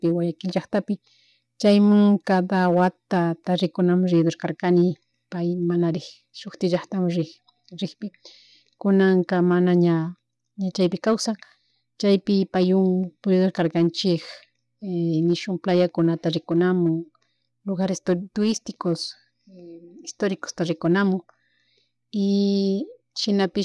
Guayaquil llacktapi chaymun cada watata rikunamun ridukarkani pay manarik shukti llacktamun riji, rikpi. Kunanka mana ña, ña chaypi kawsa, chaypi payun puridurkarkanchik nishuk playakunata rikunamun, lugares turisticos historicosta rikunamun y shinapish